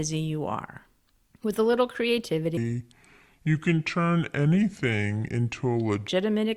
busy you are? With a little creativity, you can turn anything into a legitimate